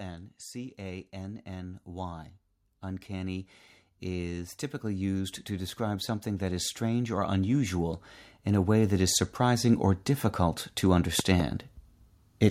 N C A N N Y. Uncanny is typically used to describe something that is strange or unusual in a way that is surprising or difficult to understand. It